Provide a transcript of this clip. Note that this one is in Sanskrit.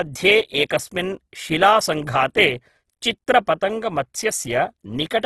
एकस्मिन् शिलासङ्घाते चित्रपतङ्गमत्स्यस्य